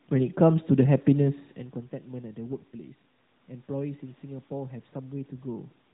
when it comes to the happiness and contentment at the workplace employees in Singapore have some way to go